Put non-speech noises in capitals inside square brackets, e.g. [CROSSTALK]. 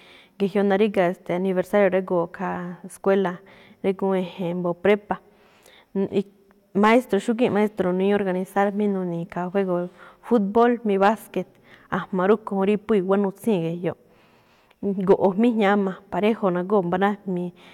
ge̱jyoꞌ naríga̱, ste̱e̱, aniversario régo̱o̱ khaa scuela drígu̱ún e̱je̱n mbo̱o̱ prepa. [HESITATION] maestro, xúgíin maestro nu̱ñi̱í organizar jmí nuni̱i̱ khaa fuego, fútbol mí básque, a̱jma̱ rúꞌkho̱ juun rí phú i̱wa̱á nutsíi̱n ge̱jyoꞌ. Go̱ꞌo̱ jmí jñáma, parejo nagóo̱ mbá nájmii̱,